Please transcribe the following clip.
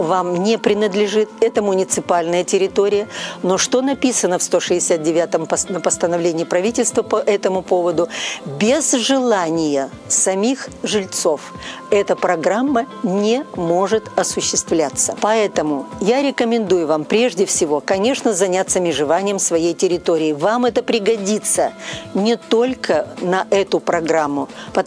вам не принадлежит, это муниципальная территория. Но что написано в 169-м постановлении правительства по этому поводу? Без желания самих жильцов эта программа не может осуществляться. Поэтому я рекомендую вам прежде всего, конечно, заняться межеванием своей территории. Вам это пригодится ориентироваться не только на эту программу,